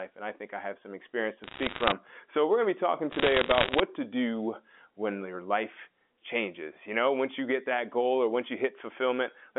life and I think I have some experience to speak from. So we're going to be talking today about what to do when your life changes. You know, once you get that goal or once you hit fulfillment,